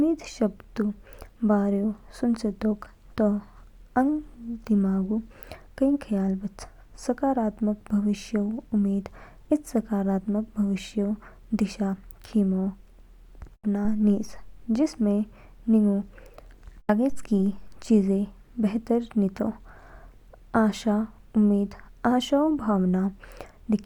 उम्मीद शब्दऊ बारो सुचेतो, दो आंग दिमागऊ कई ख्याल बच। सकारात्मक भविष्यऊ उम्मीद इद सकारात्मक भविष्यऊ दिशा खिमो भावना निज, जिसमें निगू लागेच कि चीजें बेहतर नितो। आशा उम्मीद आशाऊ भावना